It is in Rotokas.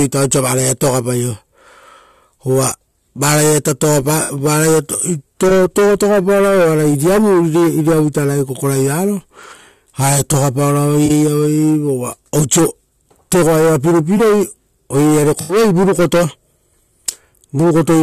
osioita varaia togapaio, uva varaita togapaoro avaiei, avaiei, uva iriavuita ragai kokoraivaro, iria iare koveroi vurukoto, vurukoto